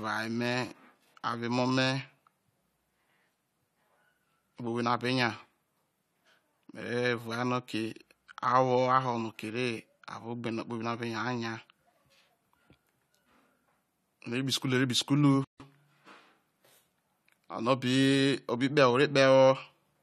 vue ayeme avo emo me̠ ogbe kpobi no̠ a benya me̠ re̠ vuaino oke awo a ho̠ nokere avo ogbe kpobi no̠ a be nya a nya eno bi kpoho isukulu re kpobo isukulu o̠no̠ bili kpewo ore